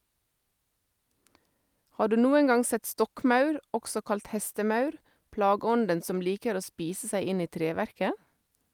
Har du noen gang sett stokkmaur, også kalt hestemaur, plageånden som liker å spise seg inn i treverket?